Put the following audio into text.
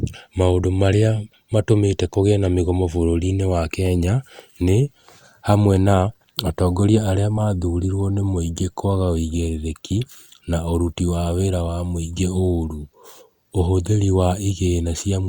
Maũndũ marĩa matũmĩte kũgĩe na mĩgomo bũrũri-inĩ wa Kenya nĩ hamwe na atongoria aria mathurirwo nĩ mũingĩ kwaga ũigĩrĩrĩki na ũruti wa wĩra wa mũingĩ ũũru, ũhũthĩri wa igĩna cia